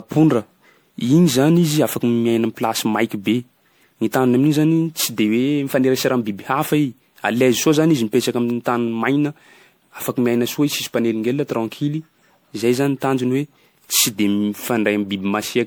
Ampondra, igny zany izy afaky miaina am'plasy maiky be. Ny tandrony amin'iny zany tsy de hoe mifanerasera am'biby hafa i. A l'aise soa zany izy mipetraky amin'ny tany maina, afaky miaina soa i, tsisy mpaneligelina, trankily, zay zany tanjony hoe tsy de mifandray amin'ny biby masieky